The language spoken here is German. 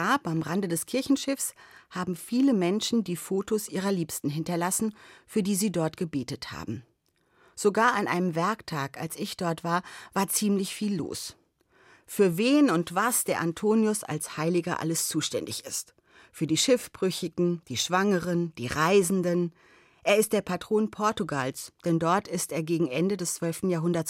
Grab am Rande des Kirchenschiffs haben viele Menschen die Fotos ihrer Liebsten hinterlassen, für die sie dort gebetet haben. Sogar an einem Werktag, als ich dort war, war ziemlich viel los. Für wen und was der Antonius als Heiliger alles zuständig ist. Für die Schiffbrüchigen, die Schwangeren, die Reisenden. Er ist der Patron Portugals, denn dort ist er gegen Ende des 12. Jahrhunderts